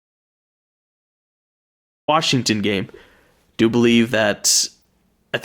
Washington game, do believe that I